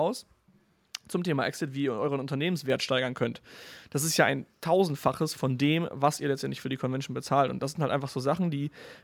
raus zum Thema Exit, wie ihr euren Unternehmenswert steigern könnt. Das ist ja ein tausendfaches von dem, was ihr letztendlich für die Convention bezahlt. Und das sind halt einfach so Sachen, die